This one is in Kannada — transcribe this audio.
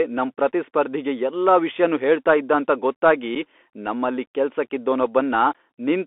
ನಮ್ ಪ್ರತಿಸ್ಪರ್ಧಿಗೆ ಎಲ್ಲ ವಿಷ್ಯನೂ ಹೇಳ್ತಾ ಇದ್ದಾಂತ ಗೊತ್ತಾಗಿ ನಮ್ಮಲ್ಲಿ ಕೆಲ್ಸಕ್ಕಿದ್ದೋನೊಬ್ಬನ್ನ